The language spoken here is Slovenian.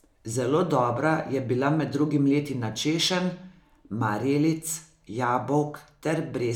Zelo dobra je bila med drugim letina češenj, marelic, jabolk ter